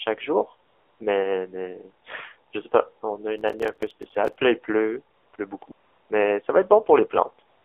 chaque jour. Mais, mais, je sais pas, on a une année un peu spéciale. Puis là, il pleut, il pleut beaucoup. Mais ça va être bon pour les plantes.